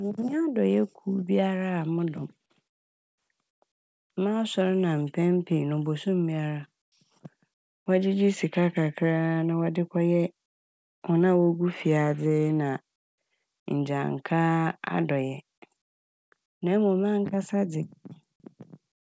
minnyi adɔyɛ kuw biara modɔm m'asɔr na mpɛn pii no bosoom biara wɔgyegye sika kakra a na wɔde kɔyɛ hɔn a wogu fiadze na egyanka adɔyɛ na mom mankasa dze